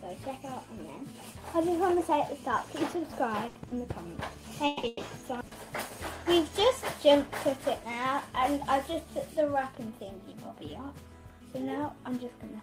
so check out on there. I just want to say at the start, please subscribe in the comments. Thank you. So We've just jump cut it now, and I just took the wrapping thingy bobby off. So now I'm just going to